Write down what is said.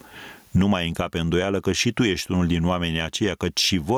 Nu mai încape îndoială că și tu ești unul din oamenii aceia, că și